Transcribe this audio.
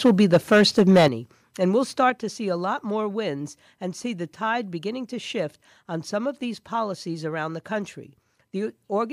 will be the first of many, and we'll start to see a lot more wins and see the tide beginning to shift on some of these policies around the country. The